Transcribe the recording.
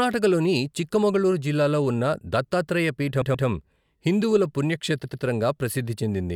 కర్నాటకలోని చిక్కమగళూరు జిల్లాలో ఉన్న దత్తాత్రేయ పీఠం హిందువుల పుణ్యక్షేత్రంగా ప్రసిద్ధి చెందింది.